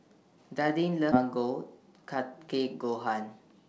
Dallin loves Tamago Kake Gohan